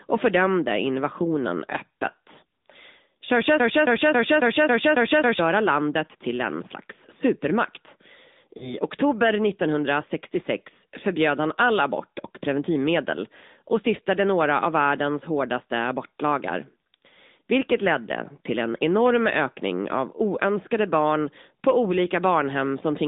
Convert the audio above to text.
och fördömde invasionen öppet. Ceausescus göra landet till en slags supermakt. oktober 1966 förbjöd han all abort och preventivmedel och stiftade några av världens hårdaste abortlagar. Vilket ledde till en enorm ökning av oönskade barn på olika barnhem som